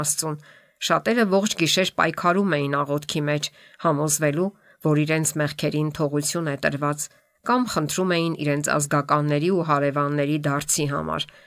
Աստծուն։ Շատերը ողջ գիշեր պայքարում էին աղոթքի մեջ, համոզվելու, որ իրենց մեղքերին թողություն է տրված, կամ խնդրում էին իրենց ազգականների ու հարևանների դարձի համար։